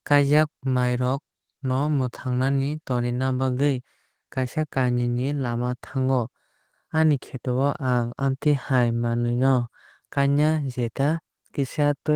kaijak manwui rok no mwthangwui tonina bagwui kaisa kainwui ni kainwui lama thango. Ani kheto o ang amtui hai manwui no kainai jeta kisa tui